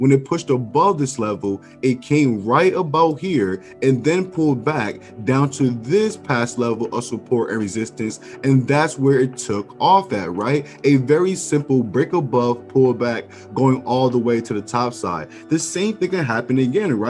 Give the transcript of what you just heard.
when it pushed above this level, it came right about here and then pulled back down to this past level of support and resistance. And that's where it took off at, right? A very simple break above, pull back, going all the way to the top side. The same thing can happen again,